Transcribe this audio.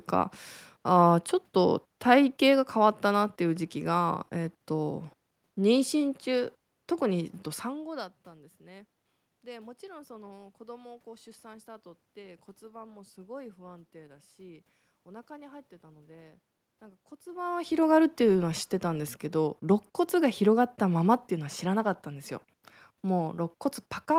かあちょっと体型が変わったなっていう時期が、えっと、妊娠中特に産後だったんですね。でもちろんその子供をこを出産した後って骨盤もすごい不安定だしお腹に入ってたのでなんか骨盤は広がるっていうのは知ってたんですけど肋骨が広がったままっていうのは知らなかったんですよ。もう肋骨パカ